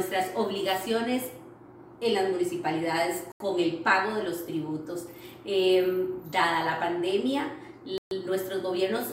nuestras obligaciones en las municipalidades con el pago de los tributos. Em, dada la pandemia, nuestros gobiernos